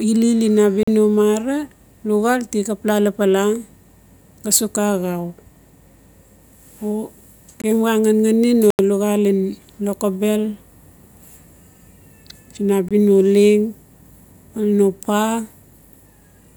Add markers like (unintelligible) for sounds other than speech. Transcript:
ilil ina bia no mara luxal in lokobel (noise) siin abia no leng (unintelligible) no paa